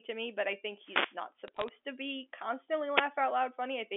to me, but I think he's not supposed to be constantly laugh out loud funny. I think